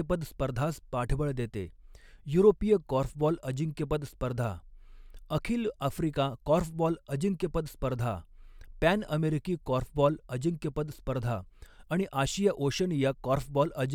स्पर्धांस पाठबळ देते, युरोपीय कॉर्फबॉल अजिंक्यपद स्पर्धा, अखिल आफ्रिका कॉर्फबॉल अजिंक्यपद स्पर्धा, पॅन अमेरिकी कॉर्फबॉल अजिंक्यपद स्पर्धा आणि आशिया ओशनिया कॉर्फबॉल